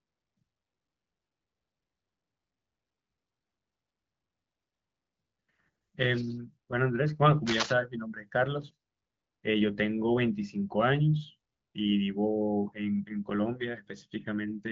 Eh, bueno Andrés, bueno, como ya sabes, mi nombre es Carlos, Eh, yo tengo 25 años y vivo en, en Colombia, específicamente